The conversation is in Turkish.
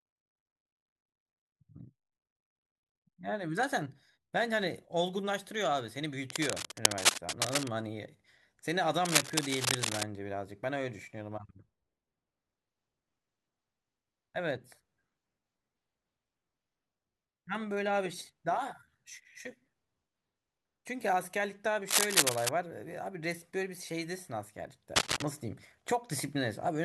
Yani zaten bence hani olgunlaştırıyor abi seni büyütüyor üniversite anladın mı? Hani seni adam yapıyor diyebiliriz bence birazcık. Ben öyle düşünüyorum abi. Evet. Hem böyle abi ş- daha şu, Çünkü askerlikte abi şöyle bir olay var. E, Abi res böyle bir şeydesin askerlikte. Nasıl diyeyim? Çok disiplinlisin. Abi